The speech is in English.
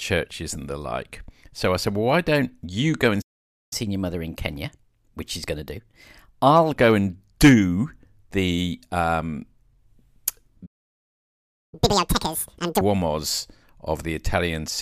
churches and the like. So I said, Well, why don't you go and see your mother in Kenya, which she's going to do? I'll go and do the um, bibliotecas and duomos of the Italian